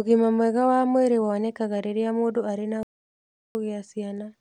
Ũgima mwega wa mwĩrĩ wonekaga rĩrĩa mũndũ arĩ na kũgĩa ciana.